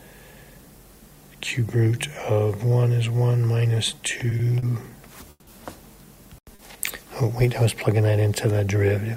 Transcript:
cube root of 1 is 1 minus 2. Oh wait, I was plugging that into the derivative.